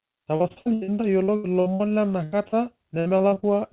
tapasali intayioloki ilomon lenakata nemelakua